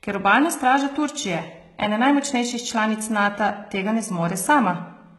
Ker obalna straža Turčije, ene najmočnejših članic Nata, tega ne zmore sama?